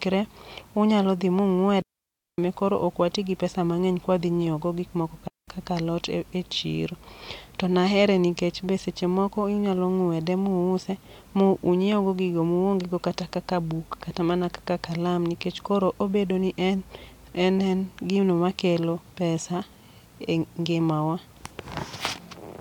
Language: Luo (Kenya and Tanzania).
ikre, unyalo dhi mung'wede Koro ok wati gi pesa mang'eny kwadhi nyiewo go gikmoko kaka alot e chiro. To nahere nikech be seche moko unyalo ng'wede muuse, munyiew go gigo muonge go kata kaka buk kata mana kaka kalam. Nikech koro obedo ni en en en gino ma kelo pesa e ngima wa